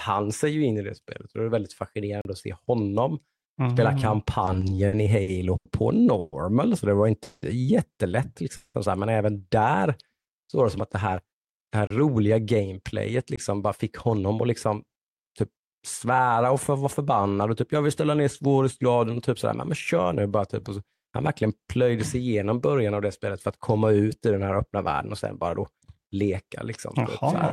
han sig ju in i det spelet och det väldigt fascinerande att se honom Mm. Spela kampanjen i Halo på normal, så det var inte jättelätt. Liksom så här. Men även där så var det som att det här, det här roliga gameplayet liksom bara fick honom att liksom typ svära och för, vara förbannad och typ jag vill ställa ner svårighetsgraden och typ sådär, men, men kör nu bara typ. Och så, han verkligen plöjde sig igenom början av det spelet för att komma ut i den här öppna världen och sen bara då leka liksom. Typ,